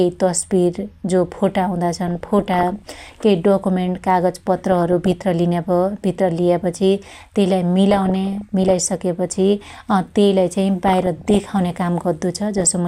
केइ तस्बिर जो फोटा हुदा छन फोटा केइ, डकोमेन्ट, कागजपत्रहरु भित्र लिन्या ,भित्र लियापछि त्यइलाई मिलाउन्या मिलाइ सक्यापछि अत्यइलाई चाइ बाइर देखाउन्या काम गद्दो छ जसो